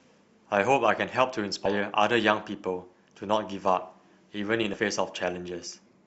I hope I can help to inspire other young people to not give up even in the face of challenges